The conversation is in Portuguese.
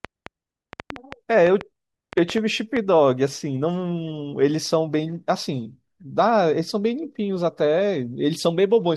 É, eu, eu tive Chip dog, assim, não. Eles são bem. Assim, dá, eles são bem limpinhos até. Eles são bem bobões,